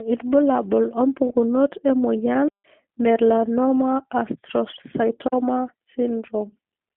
ilbulabul opukunot emoyian Melanoma astrocytoma syndrome?